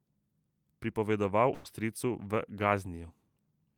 Pripovedoval o stricu v Gazniju.